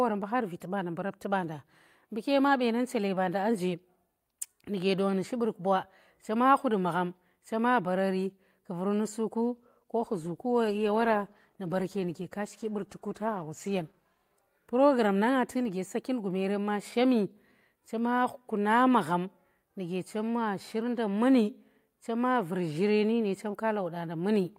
war mbu har viti ɓurti ɓanda mbu kema ɓenan anje ndike ndi shi ɓurti ɓa chama hut magham tu vur nusuku ko huzuku ya wara ndi barke ndike ka shiki ku ti hagha siyen program nan tuk ndike sakin gumerem ma shimi chema kuna magham ndike chem wa shirnda muni chema vur ghire kuma nine chem ka lauɗa muni.